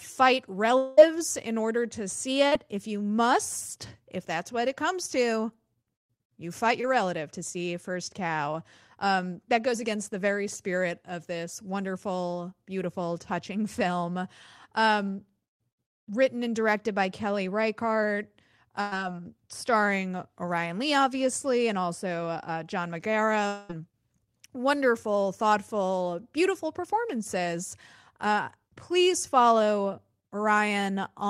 fight relatives in order to see it. If you must, if that's what it comes to, you fight your relative to see first cow. Um, that goes against the very spirit of this wonderful, beautiful, touching film. Um, written and directed by Kelly Reichardt, um, starring Orion Lee, obviously, and also uh, John Magaro in wonderful, thoughtful, beautiful performances. Uh, please follow Orion